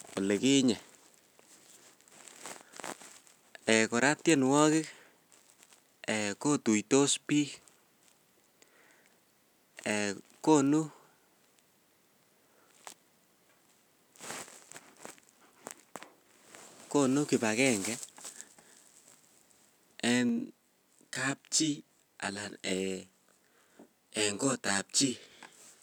olikinye eeh korak tienwokik kotuitos bik eeh konu kibakenge eng kapchi alan eng kotab chi.